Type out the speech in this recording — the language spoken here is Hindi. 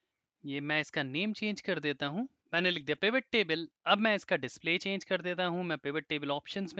ये मैं इसका नेम चेंज कर देता हूँ मैंने लिख दिया पेविट टेबल अब मैं इसका डिस्प्ले चेंज कर देता हूँ मैं पेविट टेबल ऑप्शन में